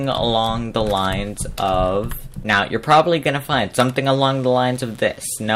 along the lines of now, you're probably gonna find something along the lines of this. No,